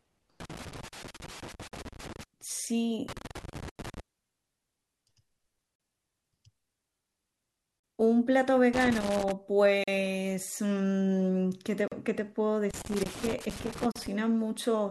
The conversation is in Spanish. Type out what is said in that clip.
sí. Un plato vegano, pues, mm, ¿qué te, qué te puedo decir? Es que, es que cocinan mucho